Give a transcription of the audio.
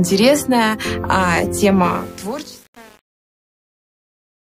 интересная, а тема творческая, ну и крутая. Когда у нас